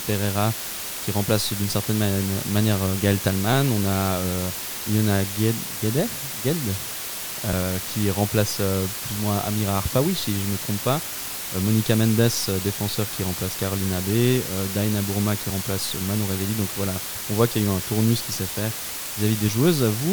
Pereira qui remplace d'une certaine manière Gaël Talman. On a Iona Gede Gued, qui remplace plus ou moins Amira Arfaoui, si je ne me trompe pas. Monica Mendes, défenseur qui remplace Caroline Abbé, Daina Bourma qui remplace Manon Revelli. Donc voilà, on voit qu'il y a eu un tournus qui s'est fait vis-à-vis des joueuses. Vous,